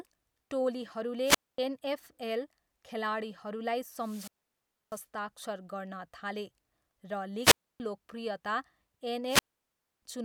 टोलीहरूले NFL खेलाडीहरूलाई हस्ताक्षर गर्न थाले, र लोकप्रियता